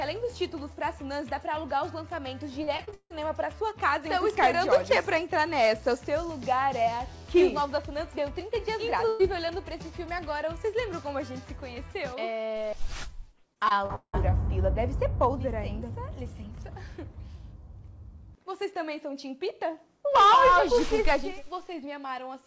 além dos títulos pra assinantes, dá pra alugar os lançamentos direto do cinema pra sua casa. Estão esperando o que pra entrar nessa? O seu lugar é aqui. E os novos assinantes ganham 30 dias Inclusive, grátis. Inclusive, olhando pra esse filme agora, vocês lembram como a gente se conheceu? É. Ah lá. fila, deve ser polder ainda. Licença, licença. Vocês também são tim pita Lógico que a gente. Vocês me amaram assim